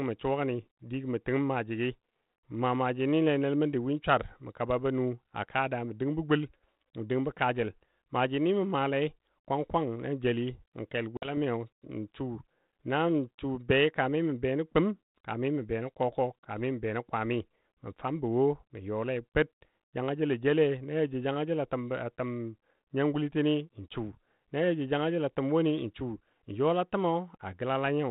mə suwa gəni di gɔ mə təngəm maajigi mə maa maajinile nəl məndi win swar mə kababɔ nu a kaa da mə dəngbɔ kaajəl, maaji ni mə maalei kwang kwang nan jeli n kel gola mi n su be kami mə bə nən kum, kami mə be nən kɔ kɔ kami mə be nən kwami mə fambɔ wo mə yɔle per janga jəl lɔ jele na ja jou janga jəl a təm nyangulitini n su, na jou janga jəl a təm woni n su n yɔla təm a gəlala nyo,